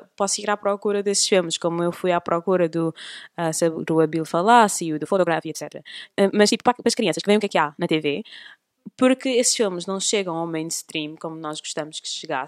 posso ir à procura desses filmes, como eu fui à procura do, uh, do Abil o do Photograph e etc. Uh, hum, mas, tipo, para, para as crianças que veem o que é que há na TV, porque esses filmes não chegam ao mainstream como nós gostamos que chegasse,